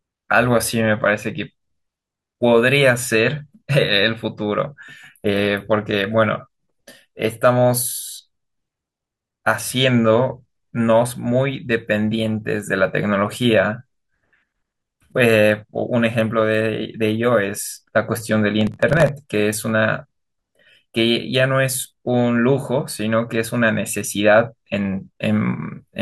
Algo así me parece que podría ser el futuro. Eh, porque, bueno... Estamos haciéndonos muy dependientes de la tecnología. Eh, un ejemplo de, de ello es la cuestión del Internet, que es una, que ya no es un lujo, sino que es una necesidad en, en,